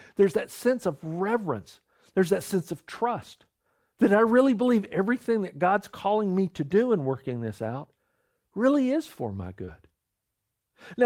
There's that sense of reverence, there's that sense of trust that I really believe everything that God's calling me to do in working this out really is for my good.